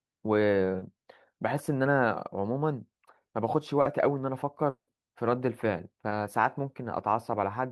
وبحس ان انا عموما ما باخدش وقت قوي ان انا افكر في رد الفعل فساعات ممكن اتعصب على حد